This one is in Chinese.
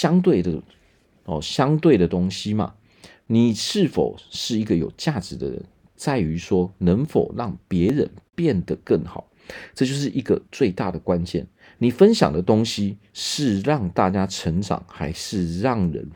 相对的哦，相对的东西嘛。你是否是一个有价值的人，在于说能否让别人变得更好。这就是一个最大的关键。你分享的东西是让大家成长，还是让人